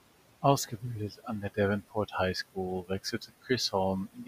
Ausgebildet an der Devonport High School, wechselte Chisholm in die